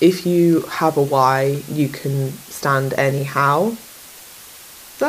if you have a why, you can stand any Is